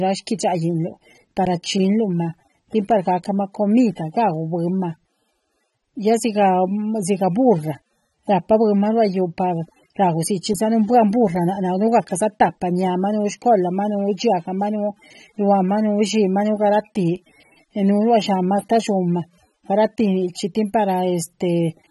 gui´dxaínluh,. par rdxiínnluh´ma, tín par gah´ca´ma comida, ga´uh bwin´ma, ya dhxigahburrah ra´pah bwin´ma rua yúhu par ra´u, dzi chxí dza nuunbuanh burra, nnah nu´gahca´sa tahpa. ñaa´ma, nu´cola´ma, nu dxiahga´ma, nu rúa´ma, nu dxíi´ma, nu garahtí, nu rua sdxán´ma astáh dxhun´ma, garati nichxí tín par este